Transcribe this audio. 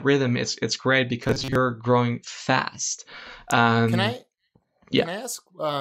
rhythm, it's it's great because you're growing fast. Um, can I yeah. Can I ask um,